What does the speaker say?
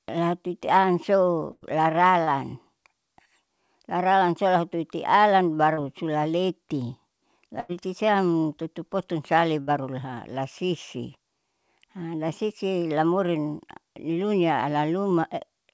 lahututi alan sou laralan, laran sou lahututi alan baru sula leti baru sisiam tutu potun sale baru la lasisi lasisi lamorin lilunia alaluma